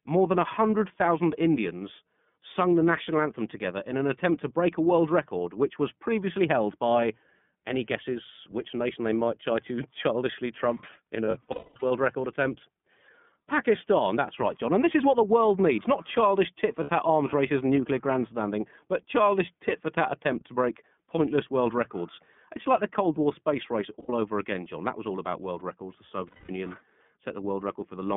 More than 100,000 Indians sung the national anthem together in an attempt to break a world record which was previously held by any guesses which nation they might try to childishly trump in a pointless world record attempt? Pakistan, that's right, John. And this is what the world needs not childish tit for tat arms races and nuclear grandstanding, but childish tit for tat attempt to break pointless world records. It's like the Cold War space race all over again, John. That was all about world records, the Soviet Union set the world record for the